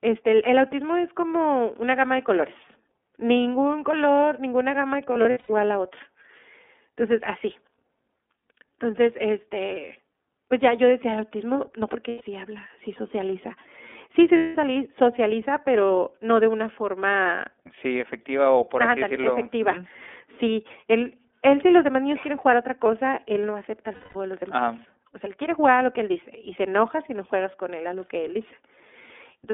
este, el autismo es como una gama de colores. Ningún color, ninguna gama de color es igual a otra. Entonces, así. Entonces, este, pues ya yo decía, el autismo, no porque sí habla, sí socializa. Sí, sí socializa, pero no de una forma... Sí, efectiva o por así decirlo. Efectiva. Sí, él, él si los demás niños quieren jugar a otra cosa, él no acepta el de los demás. O sea, él quiere jugar a lo que él dice y se enoja si no juegas con él a lo que él dice. Entonces